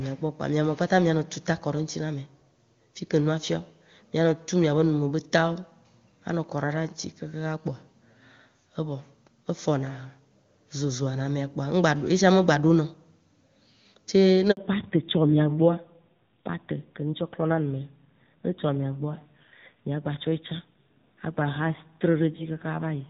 mia gbɔ o kpoa, mia me kpata mianɔ tu tã kɔ ɖe ŋti na amea, fike nua fiɔ̃a, mianɔ tu mìabe nu me be tãwo anɔ kɔ ɖa ŋti kakaka kpoa, efɔna, zozoa na mea kpoa ye tsã ŋgba ɖona o. Ce ne pate tsɔ mia gbɔa, pate ke mì tsɔ klɔna numea, ne tsɔ mia, gbɔa, mia gba tsɔ ye tsã, aha tre ɖe dzi kaka ava yi,